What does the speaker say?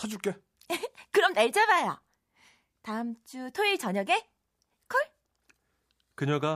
사줄게. 그럼 날 잡아요. 다음 주 토요일 저녁에 콜. 그녀가